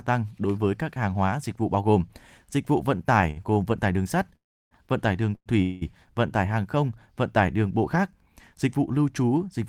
tăng đối với các hàng hóa dịch vụ bao gồm dịch vụ vận tải gồm vận tải đường sắt, vận tải đường thủy, vận tải hàng không, vận tải đường bộ khác, dịch vụ lưu trú, dịch